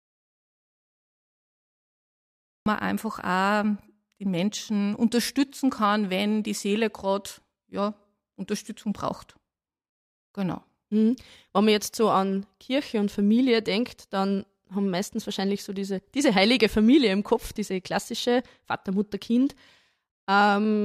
man einfach auch die Menschen unterstützen kann, wenn die Seele gerade ja, Unterstützung braucht. Genau. Mhm. Wenn man jetzt so an Kirche und Familie denkt, dann haben meistens wahrscheinlich so diese, diese heilige Familie im Kopf, diese klassische Vater, Mutter, Kind. Ähm,